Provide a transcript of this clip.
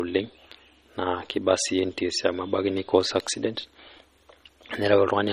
oleng naa kibaa sii NTSA amu kejo kelelek ekoz accident tenerew oltung'ani